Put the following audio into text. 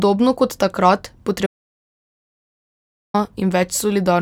Podobno kot takrat potrebujemo in več